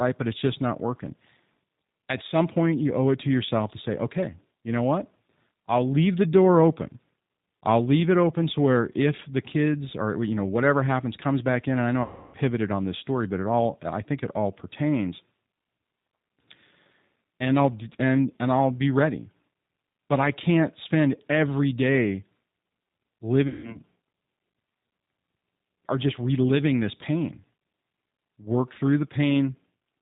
right, but it's just not working at some point you owe it to yourself to say, okay, you know what? I'll leave the door open. I'll leave it open so where if the kids or you know whatever happens comes back in, and I know pivoted on this story, but it all I think it all pertains. And I'll and and I'll be ready, but I can't spend every day living or just reliving this pain. Work through the pain,